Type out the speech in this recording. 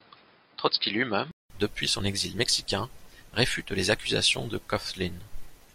Trotsky lui-même, depuis son exil mexicain, réfute les accusations de Coughlin.